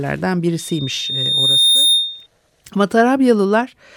yerlerden birisiymiş e, orası. Ama Tarabyalılar